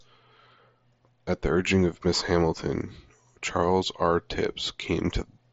At the urging of Mrs. Hamilton, Charles R. Tips came to